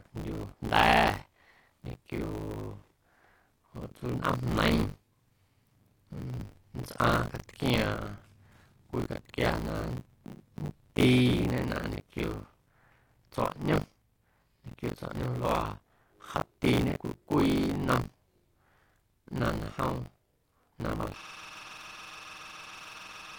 ljoꞌjndyu jnda̱, ñequio joꞌ tsuu nꞌoomjneiⁿ nntsꞌaaⁿ catquiaaⁿꞌaⁿ cwii cantquia na nntiñenaꞌ ñequio tsuaꞌñom, ñequio tsuaꞌñom luaa jaatiiñe cwii cwii nnom ꞌnaⁿ na jom na maljeiiⁿ nntsꞌaaⁿ